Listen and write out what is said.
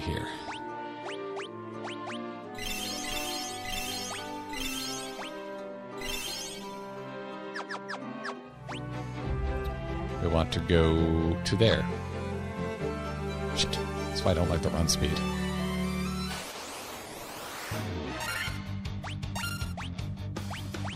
here. We want to go to there. Shit. That's why I don't like the run speed.